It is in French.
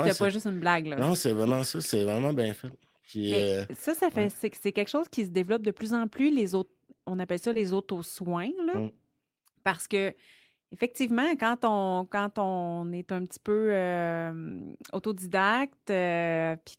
c'était pas juste une blague, là. Non, c'est vraiment ça, c'est vraiment bien fait. Euh, ça, ça fait, c'est quelque chose qui se développe de plus en plus, les autres, on appelle ça les auto-soins, là. Mm. Parce que, effectivement, quand on, quand on est un petit peu euh, autodidacte, puis